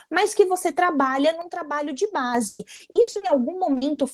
mas que você trabalha num trabalho de base. Isso em algum momento